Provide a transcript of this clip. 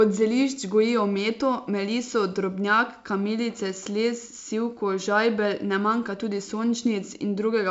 Od zelišč gojijo meto, meliso, drobnjak, kamilice, slez, sivko, žajbelj, ne manjka tudi sončnic in drugega